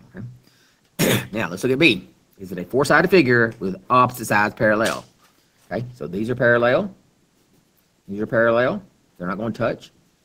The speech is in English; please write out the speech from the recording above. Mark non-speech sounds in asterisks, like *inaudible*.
okay? *clears throat* now, let's look at B. Is it a four-sided figure with opposite sides parallel? Okay, so these are parallel. These are parallel. They're not going to touch.